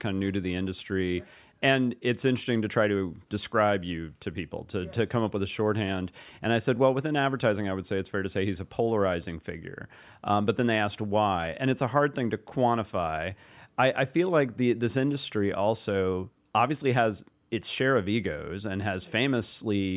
kind of new to the industry, and it's interesting to try to describe you to people to, yes. to come up with a shorthand and i said well within advertising i would say it's fair to say he's a polarizing figure um, but then they asked why and it's a hard thing to quantify i, I feel like the, this industry also obviously has its share of egos and has famously